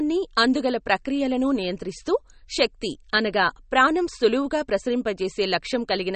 అందుగల ప్రక్రియలను నియంత్రిస్తూ శక్తి అనగా ప్రాణం సులువుగా ప్రసరింపజేసే లక్ష్యం కల్గినదే